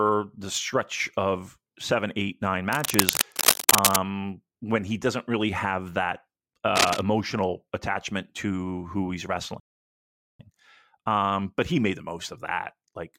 the stretch of seven, eight, nine matches um, when he doesn't really have that uh, emotional attachment to who he's wrestling? Um, but he made the most of that. Like,